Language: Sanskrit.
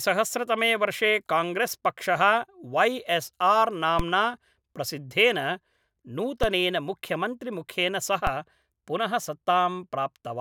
वर्षे काङ्ग्रेस् पक्षः वै एस् आर् नाम्ना प्रसिद्धेन नूतनेन मुख्यमन्त्रिमुखेन सह पुनः सत्तां प्राप्तवान्